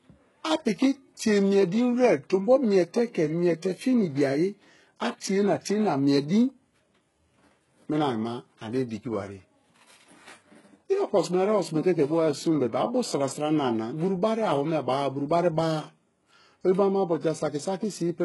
a̱ piki tie mie dinwere tombo mie te̱ ke mie̱ te fi̱ na ibi-ayi atie na tie na mi̱e di̱n. Mina-ayima ane i dikiwariye i̱ okosime erebo sịme wari sunwere bebe-e abu sara-sara na arina buru bari awome ba-a, buru bari iba-a. Oyibo ama-abo jasaki saki si̱